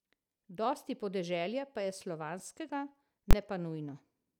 Dosti podeželja pa je slovanskega, ne pa nujno.